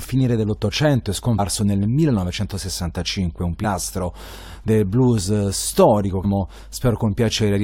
finire dell'Ottocento e scomparso nel 1965, un pilastro del blues storico abbiamo, spero con piacere,